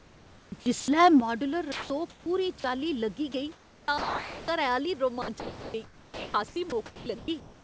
जिसलै माड्यूलर रसोऽ पूरी चाल्ली लग्गी गेई तां मेरी घरैआह्‌ली रोमांचत होई गेई। एह् खासी मोकली लग्गी!